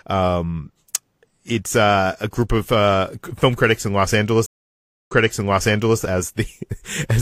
Um, it's uh, a group of uh, film critics in Los Angeles, as the as